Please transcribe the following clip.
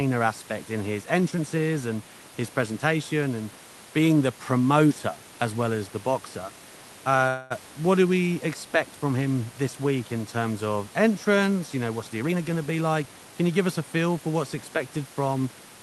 aspect in his entrances and his presentation and being the promoter as well as the boxer. Uh, what do we expect from him this week in terms of entrance? You know, what's the arena going to be like? Can you give us a feel for what's expected from